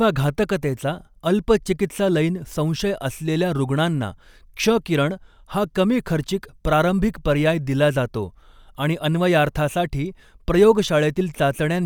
घातकतेचा अल्प चिकित्सालयीन संशय असलेल्या रुग्णांना क्ष किरण हा कमी खर्चिक प्रारंभिक पर्याय दिला जातो आणि अन्वयार्थासाठी प्रयोगशाळेतील चाचण्यांशी